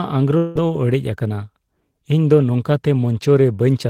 ᱟᱸᱜᱨᱚᱯ ᱫᱚ ᱚᱲᱮᱡ ᱟᱠᱟᱱᱟ ᱾ ᱤᱧ ᱫᱚ ᱱᱚᱝᱠᱟᱛᱮ ᱢᱚᱧᱪᱚ ᱨᱮ ᱵᱟᱹᱧ